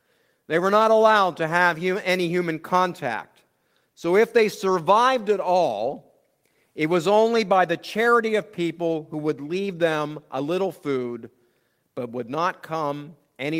They were not allowed to have any human contact. So if they survived at all, it was only by the charity of people who would leave them a little food but would not come